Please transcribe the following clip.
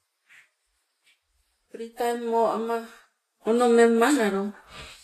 pri taim mo ama onomemmanalo